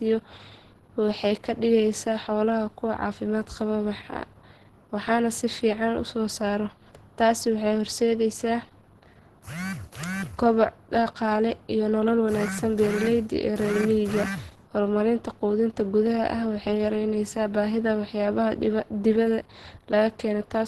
siiyo waxay ka dhigeysaa xoolaha kuwo caafimaad qaba, waxna si fiican u soo saara. Taasi waxay horseedeysaa koboc dhaqaale iyo nolol wanaag beeraleyda iyo reer miyiga. Horumarinta quudinta gudaha ah waxay yareyneysaa baahida waxyaabaha dibadda laga keeno, taas